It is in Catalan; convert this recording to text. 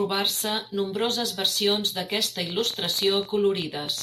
trobar-se nombroses versions d'aquesta il·lustració acolorides.